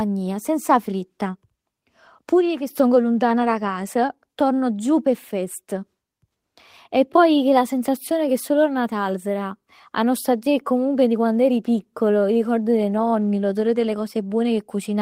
compagnia senza fretta. Pur ij che stong luntan da casa torno giù p' 'e feste. E poi chella sensazion che solo Natale t' dà. 'A nostalgia comunque di quando eri piccolo. Il ricordo dei nonni, l'odore delle cose buone che cucinavano